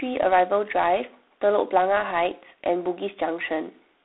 three Arrival Drive Telok Blangah Heights and Bugis Junction